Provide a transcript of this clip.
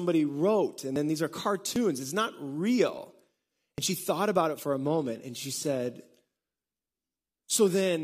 somebody wrote, and then these are cartoons. It's not real. And she thought about it for a moment and she said, So then,